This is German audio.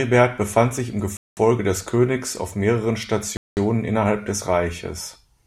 Heribert befand sich im Gefolge des Königs auf mehreren Stationen innerhalb des Reiches.